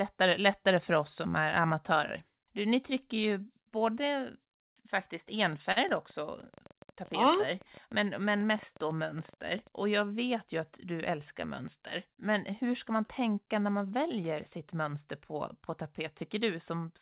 lättare, lättare för oss som är amatörer. Du, ni trycker ju både faktiskt enfärgade också tapeter, ja. men, men mest då mönster. Och jag vet ju att du älskar mönster. Men hur ska man tänka när man väljer sitt mönster på, på tapet, tycker du, som,